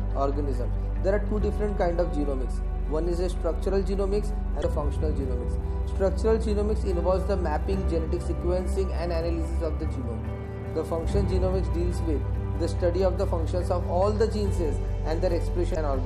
organisms. There are two different kind of genomics. One is a structural genomics a functional genomics. Structural genomics involves the mapping, genetic sequencing, and analysis of the genome the function genomics deals with the study of the functions of all the genes and their expression an